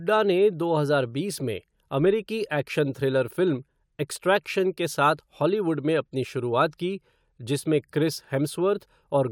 हुड्डा ने दो हजार बीस में अमेरिकी एक्शन थ्रिलर फ़िल्म एक्सट्रैक्शन के साथ हॉलीवुड में अपनी शुरुआत की, जिसमें क्रिस हेम्सवर्थ और